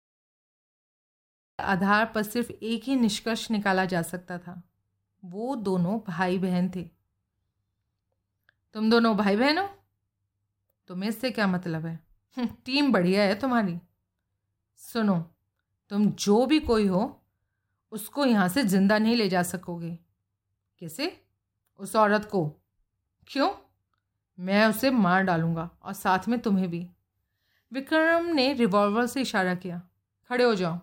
आधार पर सिर्फ एक ही निष्कर्ष निकाला जा सकता था वो दोनों भाई बहन थे तुम दोनों भाई बहन हो तुम्हें इससे क्या मतलब है हम्म, टीम बढ़िया है तुम्हारी सुनो तुम जो भी कोई हो उसको यहाँ से ज़िंदा नहीं ले जा सकोगे किसे उस औरत को क्यों मैं उसे मार डालूंगा और साथ में तुम्हें भी विक्रम ने रिवॉल्वर से इशारा किया खड़े हो जाओ